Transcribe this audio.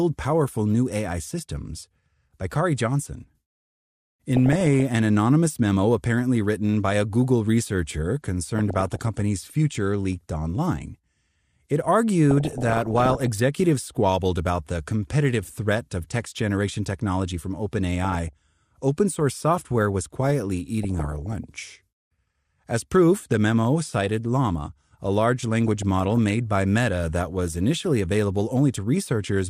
powerful new AI systems. By Khari Johnson. In May, an anonymous memo apparently written by a Google researcher concerned about the company's future leaked online. It argued that while executives squabbled about the competitive threat of text generation technology from OpenAI, open source software was quietly eating our lunch. As proof, the memo cited Llama, a large language model made by Meta that was initially available only to researchers